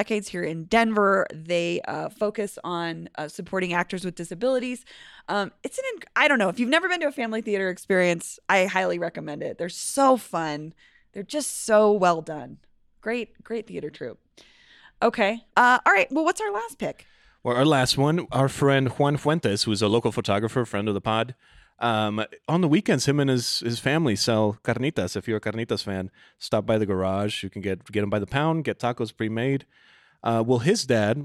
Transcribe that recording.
decades here in Denver. They uh, focus on uh, supporting actors with disabilities. Um, it's an inc- I don't know if you've never been to a Phamaly Theatre experience. I highly recommend it. They're so fun. They're just so well done. Great, great theater troupe. Okay. Uh, all right. Well, what's our last pick? Well, our last one, our friend Juan Fuentes, who's a local photographer, friend of the pod. Um, on the weekends, him and his his family sell carnitas. If you're a carnitas fan, stop by the garage. You can get get them by the pound, get tacos pre-made. Uh, well, his dad,